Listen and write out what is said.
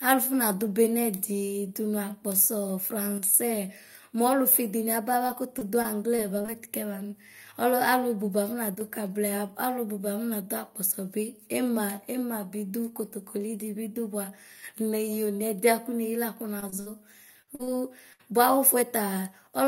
alʋ fɔnafʋ benɛdi dʋnʋ akpɔsɔ nʋ fransɛ mʋɔlʋƒi dini aba abakʋtʋ dʋ anglɛ bʋapɛ kɛbanu ɔlɛ alububa akɔnadʋ kaδlɛ alʋ bʋba akɔ nadʋ akpɔsɔ bi ema ema bidʋ kotokoli di bidʋ bʋa neyi one ɛdiakʋ neyi lakʋ nazɔ kʋ bʋa awʋƒʋɛ ta